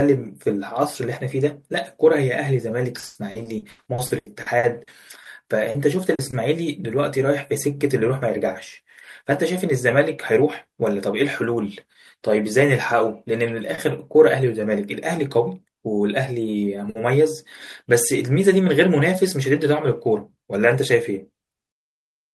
بتتكلم في العصر اللي احنا فيه ده لا الكوره هي اهلي زمالك اسماعيلي مصري اتحاد فانت شفت الاسماعيلي دلوقتي رايح بسكه اللي يروح ما يرجعش فانت شايف ان الزمالك هيروح ولا طب ايه الحلول طيب ازاي نلحقه لان من الاخر الكوره اهلي وزمالك الاهلي قوي والاهلي مميز بس الميزه دي من غير منافس مش هتدي دعم للكوره ولا انت شايف ايه